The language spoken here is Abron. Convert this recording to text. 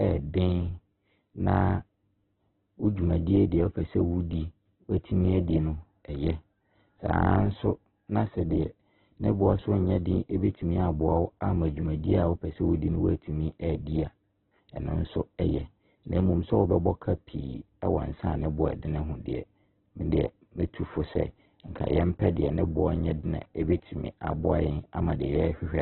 den, na wo dwumadie deɛ wo pɛ sɛ wo di na wɔatumi adi no, ɛyɛ. Saa nso na sɛ deɛ ne boɔ nso nyɛ den bɛtumi aboa wo ama dwumadie a wo pɛ sɛ wo di wɔatumi adi a, ɛno nso yɛ. Na mmom, sɛ wo bɛbɔ ka pii wɔ nsan a ne boɔ ɛden ho deɛ, me deɛ mɛtu fo sɛ nka yɛnpɛ deɛ ne boɔ nyɛ na ɛbɛtumi aboa yɛn ama deɛ yɛhwehwɛ